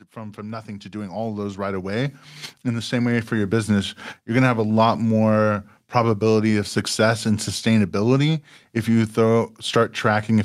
from from nothing to doing all those right away. In the same way for your business, you're going to have a lot more probability of success and sustainability if you throw start tracking a